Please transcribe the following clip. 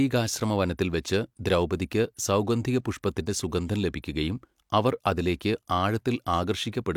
ബദരികാശ്രമവനത്തിൽ വച്ച് ദ്രൗപദിക്ക് സൗഗന്ധികപുഷ്പത്തിൻ്റെ സുഗന്ധം ലഭിക്കുകയും അവർ അതിലേക്ക് ആഴത്തിൽ ആകർഷിക്കപ്പെടുകയും